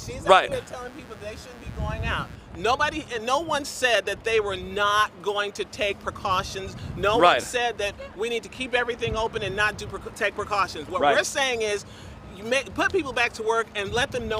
She's right. out there telling people they shouldn't be going out. Nobody and no one said that they were not going to take precautions. No right. one said that we need to keep everything open and not do take precautions. What right. we're saying is you may, put people back to work and let them know